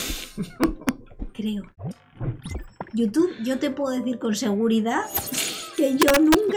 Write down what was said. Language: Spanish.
YouTube, yo te puedo decir con seguridad que yo nunca